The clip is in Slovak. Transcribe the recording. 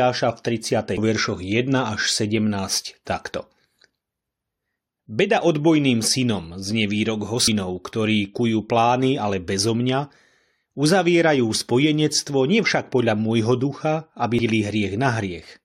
v veršoch 1 až 17 takto. Beda odbojným synom znie výrok hospodinov, ktorí kujú plány, ale bezomňa, uzavierajú spojenectvo nie však podľa môjho ducha, aby hromadili hriech na hriech,